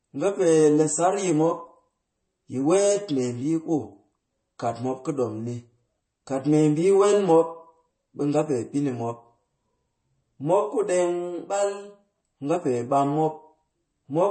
nga pee le sar yi mop yi weet membii ku kat mop kɨ ɗom ni. Kat membii wen mop, ɓe nga pee pɨ ni mop. Mop ku ɗeng ɓal, nga pee ɓam mop. Mop